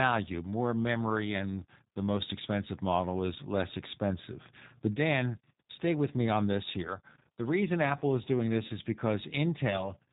value, more memory, and the most expensive model is less expensive. But Dan, stay with me on this here. The reason Apple is doing this is because Intel